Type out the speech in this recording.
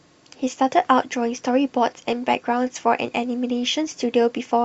he started out drawing storyboards and backgrounds for an animation Studio before